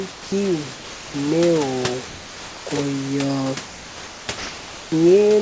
kelchin neoo koyob